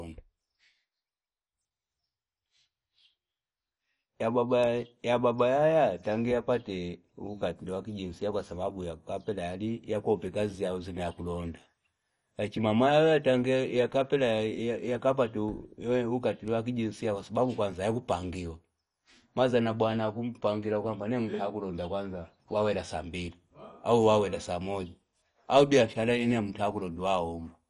akuomba yababa yaya yatange yapate ukatili wa kijinsia kwa sababu yakapela yakuomba kaazi yao iniyakulonda yachimama yakapata ukatili wa kijinsia kwasababu kwanza yakupingiwa umazana bwana akumupangira kwamba wawe la sambili wawela samoja au biashara hii ntikulandawaomba